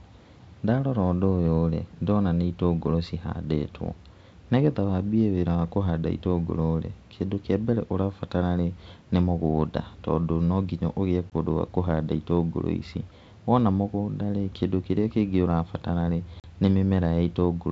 Ndarora ũndũ ũyũ rĩ, nĩ ndĩrona nĩ itũngũrũ cihandĩtwo. Nĩgetha wambie wĩra wa kũhanda itũngũrũ rĩ, kĩndũ kĩa mbere ũrabatara rĩ nĩ mũgũnda tondũ no nginya ũgĩe kũndũ gwa kũhanda itũngũrũ ici wona mũgũnda-ri kĩndũ kĩrĩa kĩngĩ ũrabatara rĩ, nĩ mĩmera ya itũngũrũ